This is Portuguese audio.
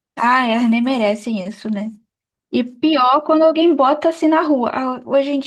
Ah, elas nem merecem isso, né? E pior quando alguém bota assim na rua. Ah, Hoje em dia